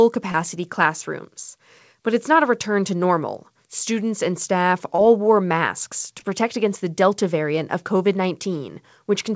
capacity classrooms. But it's not a return to normal. Students and staff all wore masks to protect against the Delta variant of COVID 19, which